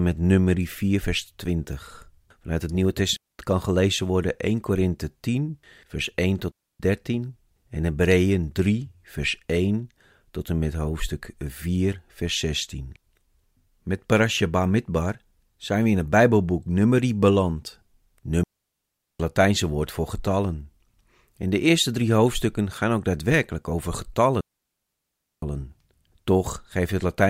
met nummer 4 vers 20. Vanuit het Nieuwe Testament kan gelezen worden 1 Korinthe 10 vers 1 tot 13 en Hebreeën 3 vers 1 tot en met hoofdstuk 4 vers 16. Met Parasha Bamidbar zijn we in het Bijbelboek Nummerie beland. Nummerie Latijnse woord voor getallen. En de eerste drie hoofdstukken gaan ook daadwerkelijk over getallen aantallen. Toch geeft het Latijnse